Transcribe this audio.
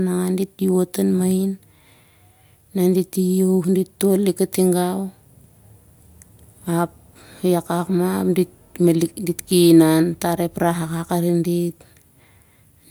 baranangan dit ki woto an main. Nah dit iaiauh dit tol lik katingau ap iwakak mah ap dit ki inan di tar ep rah akak arin dit ap